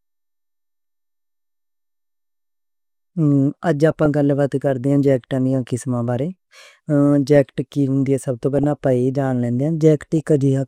آج آپ نال گَل بات کرتے ہاں جیکٹاں دیاں کِسماں بارے، جیکٹ کی ہوندی ہے، سب توں پہلے پہچان دے ہاں۔ جیکٹ اک